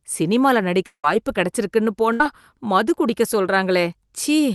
சினிமால நடிக்க வாய்ப்பு கெடச்சிருக்குன்னு போனா மது குடிக்க சொல்றாங்களே, ச்சீ.